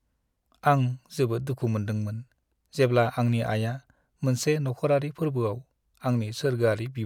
आं जोबोद दुखु मोन्दोंमोन, जेब्ला आंनि आइया मोनसे नखरारि फोर्बोआव आंनि सोर्गोआरि